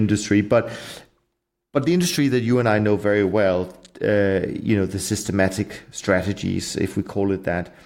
industry, but but the industry that you and I know very well uh, you know the systematic strategies, if we call it that.